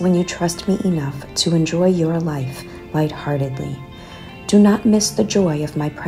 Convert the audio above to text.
when you trust me enough to enjoy your life lightheartedly. Do not miss the joy of my